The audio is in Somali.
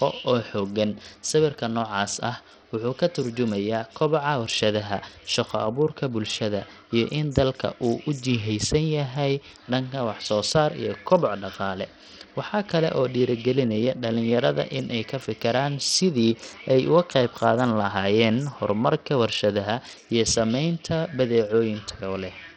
oo xooggan. Sawir noocaas ah wuxuu ka tarjumayaa koboca warshadaha, shaqo abuurka bulshada, iyo in dalka uu u jihaysan yahay dhanka wax-soo-saar iyo koboc dhaqaale. Waxa kale oo uu dhiirrigelinayaa dhalinyarada in ay ka fikiraan sidii ay uga qeyb qaadan lahaayeen horumarka warshadaha iyo sameynta badeecooyin tayo leh.